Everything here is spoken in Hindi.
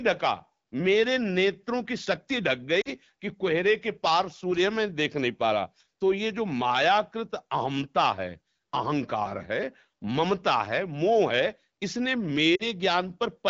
ढका मेरे नेत्रों की शक्ति ढक गई कि कोहरे के पार सूर्य में देख नहीं पा रहा तो ये जो मायाकृत अहमता है अहंकार है ममता है मोह है इसने मेरे ज्ञान पर